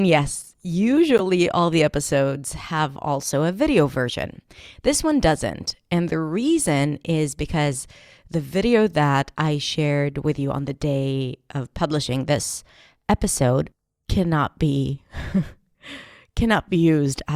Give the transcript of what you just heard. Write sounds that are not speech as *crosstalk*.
yes, Usually, all the episodes have also a video version. This one doesn't. And the reason is because the video that I shared with you on the day of publishing this episode cannot be *laughs* cannot be used